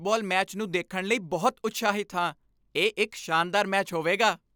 Match ਨੂੰ ਦੇਖਣ ਲਈ ਬਹੁਤ ਉਤਸ਼ਾਹਿਤ ਹਾਂ! ਇਹ ਇੱਕ ਸ਼ਾਨਦਾਰ ਮੈਚ ਹੋਵੇਗਾ।